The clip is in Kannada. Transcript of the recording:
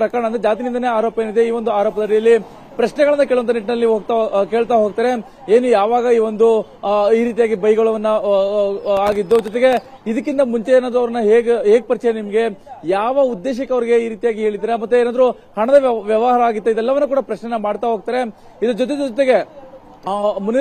ಪ್ರಕರಣ ಅಂದ್ರೆ ಜಾತಿ ನಿಂದನೆ ಆರೋಪ ಏನಿದೆ ಈ ಒಂದು ಆರೋಪದಲ್ಲಿ ಪ್ರಶ್ನೆಗಳನ್ನ ಕೇಳುವಂತ ನಿಟ್ಟಿನಲ್ಲಿ ಹೋಗ್ತಾ ಕೇಳ್ತಾ ಹೋಗ್ತಾರೆ ಏನು ಯಾವಾಗ ಈ ಒಂದು ಈ ರೀತಿಯಾಗಿ ಬೈಗಳನ್ನ ಆಗಿದ್ದು ಜೊತೆಗೆ ಇದಕ್ಕಿಂತ ಮುಂಚೆ ಏನಾದ್ರು ಅವ್ರನ್ನ ಹೇಗೆ ಹೇಗ್ ಪರಿಚಯ ನಿಮ್ಗೆ ಯಾವ ಉದ್ದೇಶಕ್ಕೆ ಅವರಿಗೆ ಈ ರೀತಿಯಾಗಿ ಹೇಳಿದ್ರೆ ಮತ್ತೆ ಏನಾದ್ರು ಹಣದ ವ್ಯವಹಾರ ಆಗಿತ್ತು ಇದೆಲ್ಲವನ್ನೂ ಕೂಡ ಪ್ರಶ್ನೆ ಮಾಡ್ತಾ ಹೋಗ್ತಾರೆ ಇದ್ರ ಜೊತೆ ಜೊತೆಗೆ